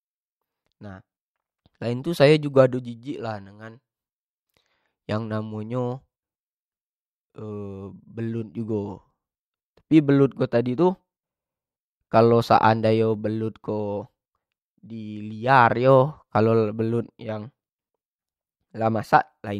nah selain tu ayo do jijik lah dengan yang namo nyo, belut jugo, tapi belut ko tadi ko kalo seandai nyo belut ko di liar yo, kalo belut yang lah amsak lain